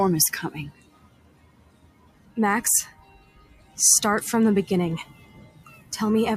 is coming. Max, start from the beginning. Tell me